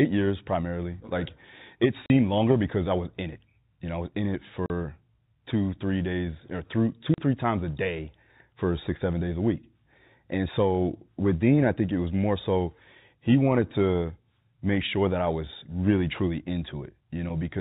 eight years primarily. Okay. Like it seemed longer because I was in it. You know, I was in it for two, three days, or through two, three times a day for six, seven days a week. And so with Din, I think it was more so he wanted to make sure that I was really, truly into it you know, because